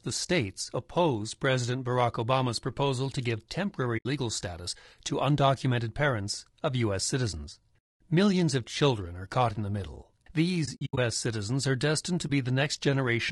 the states oppose President Barack Obama's proposal to give temporary legal status to undocumented parents of U.S. citizens. Millions of children are caught in the middle. These U.S. citizens are destined to be the next generation